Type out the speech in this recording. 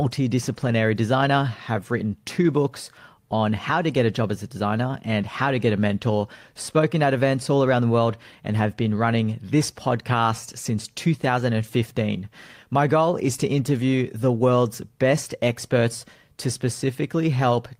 multidisciplinary designer, have written two books on how to get a job as a designer and how to get a mentor, spoken at events all around the world, and have been running this podcast since 2015. My goal is to interview the world's best experts to specifically help